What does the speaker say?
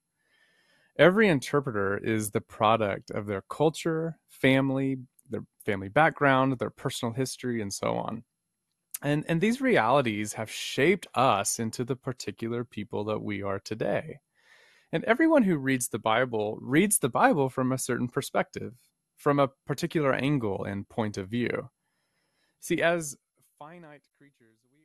Every interpreter is the product of their culture, family, family background, their personal history, and so on. And, and these realities have shaped us into the particular people that we are today. And everyone who reads the Bible reads the Bible from a certain perspective, from a particular angle and point of view. See, as finite creatures, we